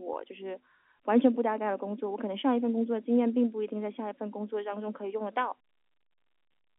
我就是完全不搭盖的工作，我可能上一份工作的经验并不一定在下一份工作当中可以用得到。